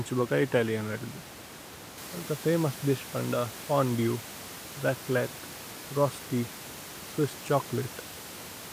And Italian. Famous dishes are fondue, raclette, rösti, Swiss chocolate,